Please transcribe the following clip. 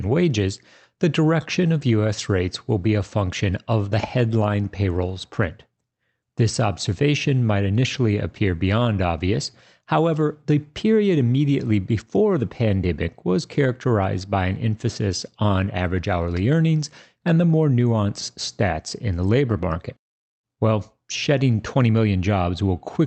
wages, the direction of U.S. rates will be a function of the headline payrolls print. This observation might initially appear beyond obvious. However, the period immediately before the pandemic was characterized by an emphasis on average hourly earnings and the more nuanced stats in the labor market. Well, shedding 20 million jobs will quickly